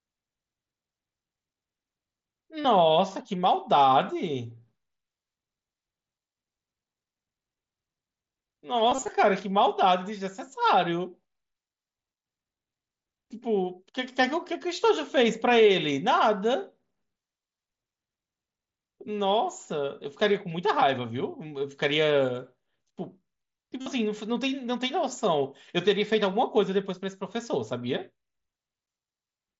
Nossa, que maldade! Nossa, cara, que maldade desnecessário. Tipo, o que, que, que, que que o Estojo fez pra ele? Nada. Nossa, eu ficaria com muita raiva, viu? Eu ficaria. Tipo, Tipo assim, não, não tem, não tem noção. Eu teria feito alguma coisa depois pra esse professor, sabia?